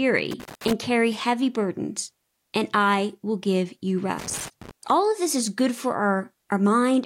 weary and carry heavy burdens, and I will give you rest. All of this is good for our our mind,